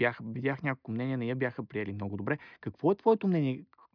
бяха, видях някакво мнение, не я бяха приели много добре. Какво е твоето мнение? Кои